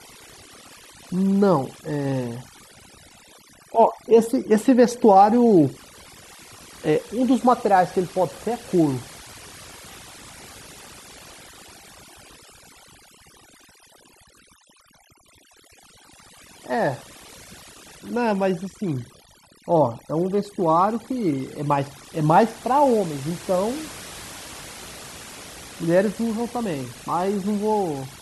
Não, é... Ó, esse, esse vestuário, é, um dos materiais que ele pode ser é couro. É, né, mas assim... Ó, é um vestuário que é mais é mais para homens, então mulheres usam também, mas não vou